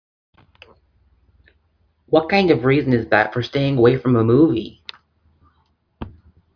What kind of reason is that for staying away from a movie?